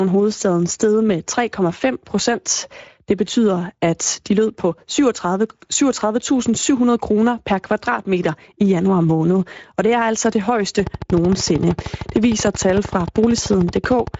Hovedstaden steget med 3,5 procent. Det betyder, at de lød på 37.700 37 kroner per kvadratmeter i januar måned. Og det er altså det højeste nogensinde. Det viser tal fra boligsiden.dk